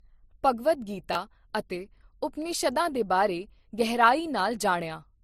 ਭਗਵਦ ਗੀਤਾ ਅਤੇ ਉਪਨਿਸ਼ਦਾਂ ਦੇ ਬਾਰੇ ਗਹਿਰਾਈ ਨਾਲ ਜਾਣਿਆ।